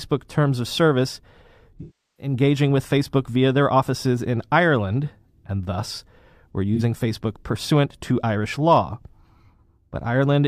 Facebook Terms of Service, engaging with Facebook via their offices in Ireland, and thus, were using Facebook pursuant to Irish law. But Ireland